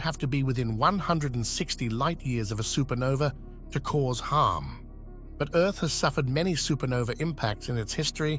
have to be within 160 light-years of a supernova to cause harm. But Earth has suffered many supernova impacts in its history,